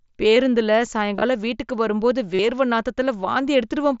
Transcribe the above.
பேருந்துல சாயங்காலம் வீட்டுக்கு வரும்போது வேர்வ நாதத்தில வாந்தி எடுத்துடுவேன்